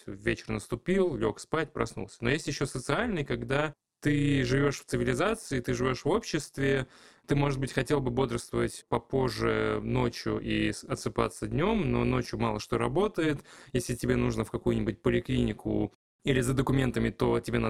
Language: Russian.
вечер наступил, лег спать, проснулся. Но есть еще социальный, когда ты живешь в цивилизации, ты живешь в обществе, ты, может быть, хотел бы бодрствовать попозже ночью и отсыпаться днем, но ночью мало что работает. Если тебе нужно в какую-нибудь поликлинику или за документами, то тебе надо